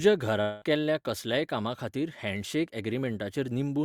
तुज्या घरांत केल्ल्या कसल्याय कामाखातीर 'हँडशेक अॅग्रिमेंटा'चेर निंबून